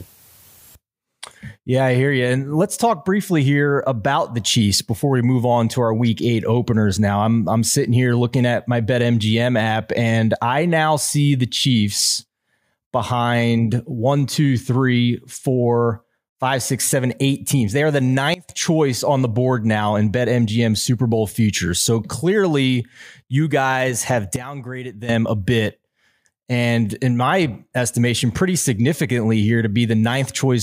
Yeah, I hear you. And let's talk briefly here about the Chiefs before we move on to our Week Eight openers. Now, I'm I'm sitting here looking at my BetMGM app, and I now see the Chiefs behind one, two, three, four, five, six, seven, eight teams. They are the ninth choice on the board now in BetMGM Super Bowl futures. So clearly, you guys have downgraded them a bit and in my estimation, pretty significantly here to be the ninth choice